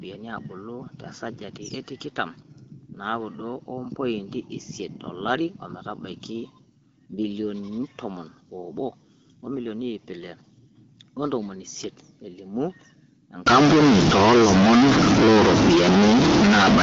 ropiyiani abulu te sajati e tikitam o naudo o mpointi isiet to lari o metabaiki ibilioni tomon obo o milioni iip ile o ntomoni isiet," Elimu enkampuni tolomon loo ropiyiani nabayia